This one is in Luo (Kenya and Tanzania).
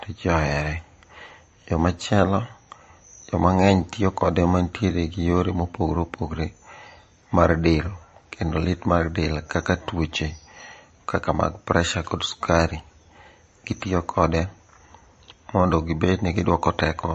ji ohere. Yo machielo ,jo mang'eny tiyo kode mantiere gi yore mopogre opogre mar del. Kendo lit mar del kaka tuoche kaka mag pressure kod sukari. Gitiyo kode mondo gibed ni giduoko teko